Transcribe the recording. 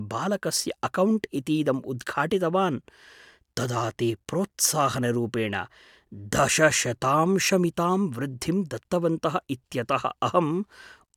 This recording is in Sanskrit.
बालकस्य अकौण्ट् इतीदम् उद्घाटितवान् तदा ते प्रोत्साहनरूपेण दशशतांशमितां वृद्धिं दत्तवन्तः इत्यतः अहम्